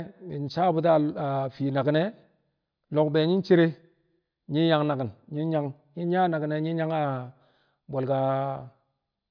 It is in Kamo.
mi̱ sabu̱ti̱ a naki̱n e̱ lo̱b be nyi̱ cere nyi̱ yang naki̱n nyi̱ yang nyi̱ yaa a naki̱n e̱ nyi̱ yang a bwe̱lka